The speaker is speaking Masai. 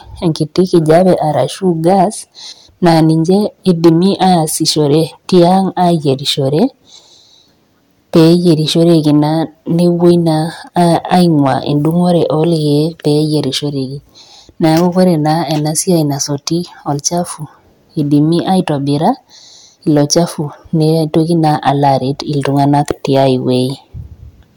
enkiti kijape arashu gas naa ninye eidimi aasishore tiang ayierisho, pee eyierishoreki naa nepuoi naa aingua endungore oo olkeek pee eyierishoreki, neaku ore naa ena siai nasoti olchafu, eidimi aitobira ilo chafu neitoki naa alo aret iltung'ana te ai wueji.